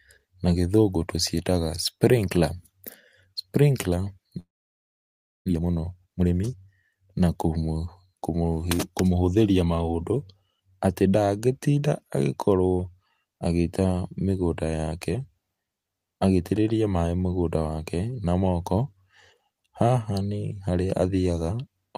na gĩthũngũ tũcietaga sprinkler. Sprinkler mũno mũrĩmi na kũmũhũthĩrĩa maũndũ atĩ ndagĩtĩnda agĩkorwo agĩita mĩgũnda yake agĩ itĩrĩra maĩ mũgũnda wake na moko, haha nĩ harĩa athĩaga